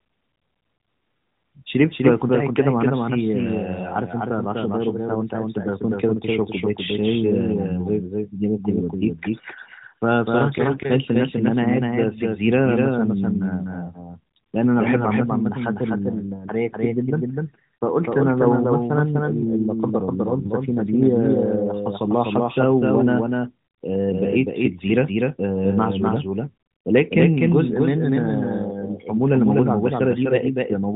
شريف آه، كنت قاعد كده مع نفسي آه، عارف انت العشر دقايق ربع ساعة وانت قاعد في البلكونة كده بتشرب كوباية الشاي آه، ومزاج يجيبك ويوديك فبصراحة كده تخيلت لنفسي ان انا قاعد في جزيرة مثلا آه، لان انا بحب عامة النحات البحرية كتير جدا فقلت انا لو مثلا لا قدر الله السفينة دي آه، حصل لها حادثة وانا آه، بقيت في جزيرة آه، معزولة ولكن جزء من آه، الحمولة اللي موجودة على الباخرة دي بقت